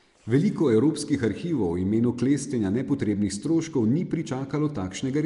Veliko evropskih arhivov v imenu klestenja nepotrebnih stroškov ni pričakalo takšnega